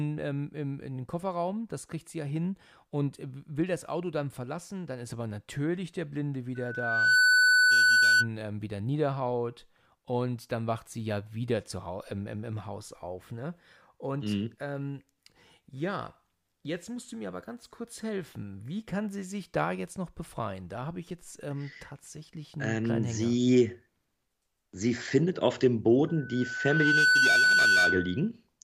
ähm, im, in den Kofferraum. Das kriegt sie ja hin und äh, will das Auto dann verlassen. Dann ist aber natürlich der Blinde wieder da, der sie dann ähm, wieder niederhaut. Und dann wacht sie ja wieder zu Hau im, im, im Haus auf, ne? Und mhm. ähm, ja, jetzt musst du mir aber ganz kurz helfen. Wie kann sie sich da jetzt noch befreien? Da habe ich jetzt ähm, tatsächlich einen ähm, kleinen Hänger. Sie sie findet auf dem Boden die Fernbedienung für die Alarmanlage liegen.